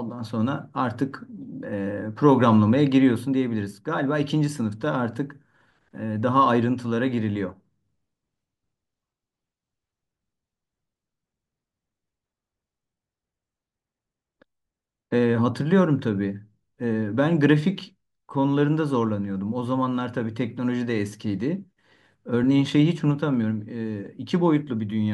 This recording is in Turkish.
Ondan sonra artık e, programlamaya giriyorsun diyebiliriz. Galiba ikinci sınıfta artık e, daha ayrıntılara giriliyor. E, hatırlıyorum tabii. E, ben grafik konularında zorlanıyordum. O zamanlar tabii teknoloji de eskiydi. Örneğin şeyi hiç unutamıyorum. Ee, iki boyutlu bir dünya